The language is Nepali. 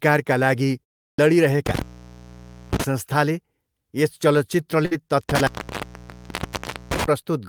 लागि लडिरहेका सङ्घसंस्थाले यस चलचित्रले तथ्यलाई प्रस्तुत